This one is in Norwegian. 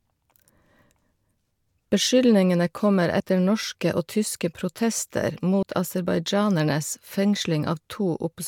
Beskyldningene kommer etter norske og tyske protester mot aserbajdsjanernes fengsling av to